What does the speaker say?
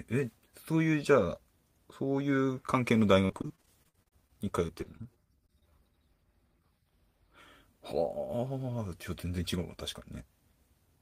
ー、えそういうじゃあそういう関係の大学に通ってるのはあちょっと全然違うわ確かにね